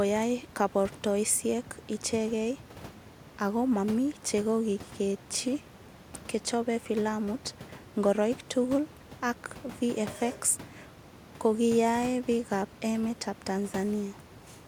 koyae kabartoisiek icheegei ako mamii chegogiketchi kechobe filamut, ngoroik tugul, ak VFX kogiyaae piik ap emet ap tanzania.